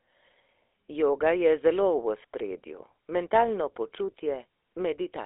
Joga je zelo v ospredju, mentalno počutje,